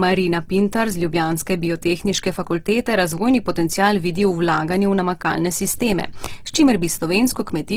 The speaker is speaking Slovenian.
Marina Pintar z ljubljanske biotehniške fakultete razvojni potencial vidi v vlaganju v namakalne sisteme, s čimer bi slovensko